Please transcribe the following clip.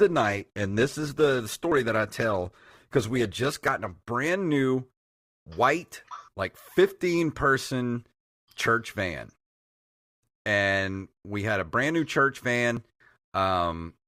the night, and this is the, story that I tell because we had just gotten a brand new white, like 15 person church van. And we had a brand new church van. Um,